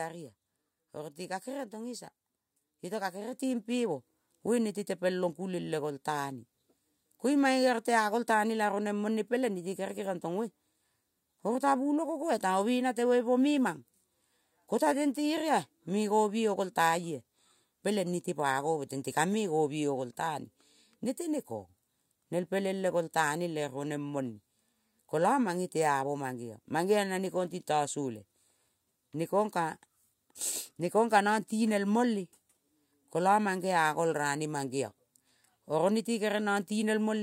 karia. Oro teka keriong tong esa iota ka gere tempe mo vei nete tepel ong kuleng le goltane. Koiung mange kere tea goltane la roneng mone peleng nete kere keriong to ve oro ta buloko, ko tamo bena temo ipo me mang ko ta tente eria-me gomie o golta ioa. Peleng nete pagove. Tente ka me gomieo golta ne. Nete ne kong nem pelel le golta le roneng mone kola mange teamo mangeong. Mang geong na ne kong tintasole. Nekong ka nekong ka nang tinel mole kola mangea gol rane mangeong. Oro nete kere nong tinel mole